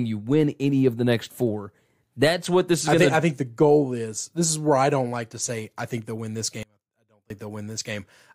you win any of the next four? That's what this is I, gonna, think, I think the goal is this is where I don't like to say, I think they'll win this game. think they'll win this game.